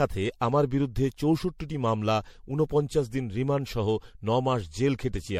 সাথে আমার বিরুদ্ধে চৌষট্টিটি মামলা, উনপঞ্চাশ দিন রিমান্ড সহ নয় মাস জেল খেটেছি